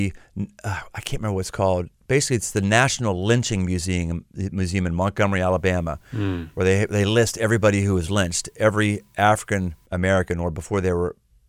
Uh, I can't remember what it's called. Basically, it's the National Lynching Museum Museum in Montgomery, Alabama, mm. where they they list everybody who was lynched, every African American or before they were